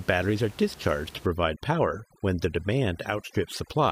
batteries are discharged to provide power when the demand outstrips supply